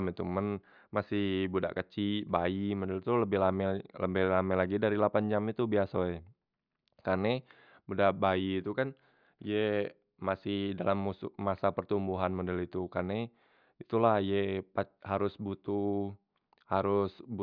itu men masih budak kecik bayi men itu lebeh lame lebeh lame lagi dari lapan jam itu biaso e, karne budak bayi tu kan ye masih dalam moso masa pertombohan model itu, karne itu la ye pac haros botoh haros